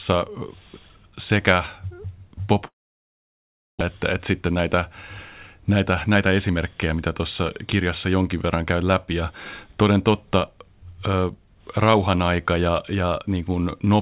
sekä – että, että sitten näitä, näitä, näitä esimerkkejä, mitä tuossa kirjassa jonkin verran käy läpi. Ja toden totta, ö, rauhan aika ja, ja niin kuin